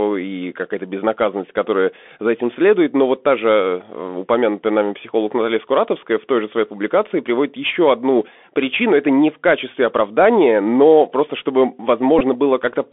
э, и какая-то безнаказанность, которая за этим следует. Но вот та же э, упомянутая нами психолог Наталья Скуратовская в той же своей публикации приводит еще одну причину. Это не в качестве оправдания, но просто чтобы возможно было как-то